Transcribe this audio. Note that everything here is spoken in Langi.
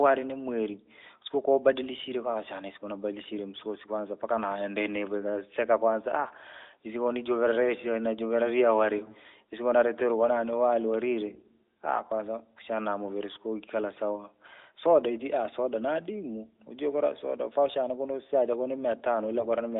niwase nimweri, isiko koo ubadilishire shana siunobadilishere msosi kwanza mpaka nahendenevu ikaniseka kwanza isiko nivujerisha isujeria wari. isiko naretirwe konani ni wari wariri, kwanza kushane nawovire isiko ukala sawa. Soda ijii soda naadim, ujikura soda faustane kunu saja kuu miatano irakura ni